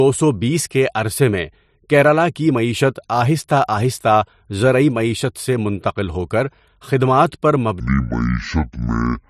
دو سو بیس کے عرصے میں کیرالہ کی معیشت آہستہ آہستہ زرعی معیشت سے منتقل ہو کر خدمات پر مبنی معیشت میں